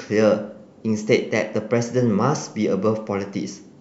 clear instead that the president must be above politics